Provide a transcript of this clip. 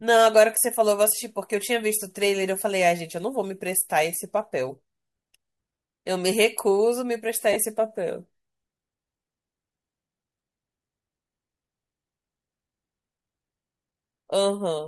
Não, agora que você falou, eu vou assistir, porque eu tinha visto o trailer e eu falei, ah, gente, eu não vou me prestar esse papel. Eu me recuso a me prestar esse papel. Aham.